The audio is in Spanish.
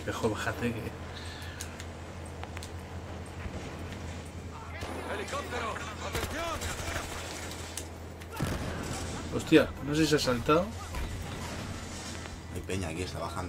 mejor bájate que... Hostia, no sé si se ha saltado. Hay peña aquí, está bajando